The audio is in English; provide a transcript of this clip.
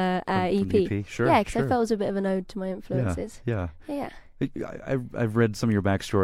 the uh, EP. EP. Sure, yeah, because sure. I felt it was a bit of an ode to my influences. Yeah. yeah. yeah. I've, I've read some of your backstory,